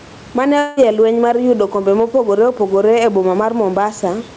mane e lweny mar yudo kombe mopogore opogore e boma mar Mombasa,